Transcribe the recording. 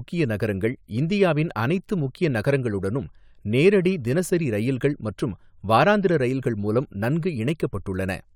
முக்கிய நகரங்கள் இந்தியாவின் அனைத்து முக்கிய நகரங்களுடனும் நேரடி தினசரி ரயில்கள் மற்றும் வாராந்திர ரயில்கள் மூலம் நன்கு இணைக்கப்பட்டுள்ளன.